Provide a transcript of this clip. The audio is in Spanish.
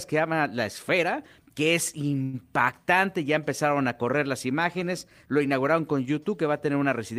que llama La Esfera, que es impactante. Ya empezaron a correr las imágenes, lo inauguraron con YouTube, que va a tener una residencia